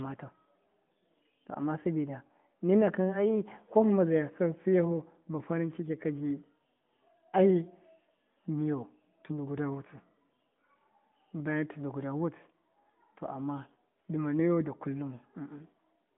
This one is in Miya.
kama tau to ama sabida nɨna kɨn ai kwahɨma zaya kɨ fiyahu ba farɨn ciki ka ji ai miyau tindɨ guda wutɨ baya tɨndɨ guda wɨt to ama ɗɨma na yau da kullumu uh- uhm.